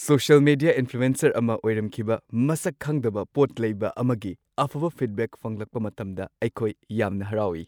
Social media influencer ꯑꯃ ꯑꯣꯏꯔꯝꯈꯤꯕ ꯃꯁꯛ ꯈꯪꯗꯕ ꯄꯣꯠꯂꯩꯕ ꯑꯃꯒꯤ ꯑꯐꯕ ꯐꯤꯗꯕꯦꯛ ꯐꯪꯂꯛꯄ ꯃꯇꯝꯗ ꯑꯩꯈꯣꯏ ꯌꯥꯝꯅ ꯍꯔꯥꯎꯏ ꯫